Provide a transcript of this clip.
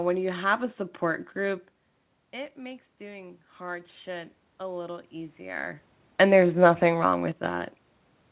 when you have a support group, it makes doing hard shit a little easier. And there's nothing wrong with that.